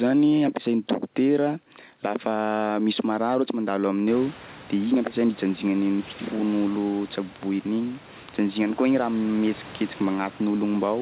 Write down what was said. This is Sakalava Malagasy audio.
zany ampiasain'ny dokotera lafa misy marary ohatsy mandalo aminy eo de igny ampiasainy ijanjignany iny fon'olo tsaboiny igny, ijanjignany koa igny raha mihetsiketsiky magnatin'olo mbao